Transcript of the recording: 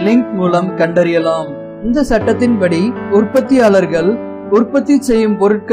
link மூலம் கண்டறியலாம் இந்த சட்டத்தின்படி உற்பத்தியாளர்கள் உற்பத்தி செய்யும் பொருட்கள்